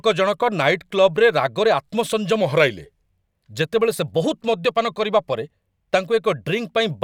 ଜଣକ ନାଇଟ୍ କ୍ଲବ୍‌‌ରେ ରାଗରେ ଆତ୍ମସଂଯମ ହରାଇଲେ ଯେତେବେଳେ ସେ ବହୁତ ମଦ୍ୟପାନ କରିବା ପରେ ତାଙ୍କୁ ଏକ ଡ୍ରିଙ୍କ୍‌ ପାଇଁ